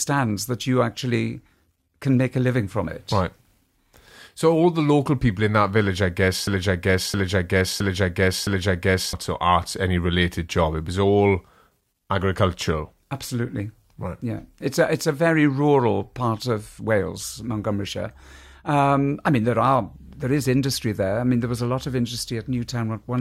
understands that you actually can make a living from it. Right. So all the local people in that village, I guess, arts or arts any related job. It was all agricultural. Absolutely. Right. Yeah. It's a it's a very rural part of Wales, Montgomeryshire. Um, I mean, there are there is industry there. I mean, there was a lot of industry at Newtown at one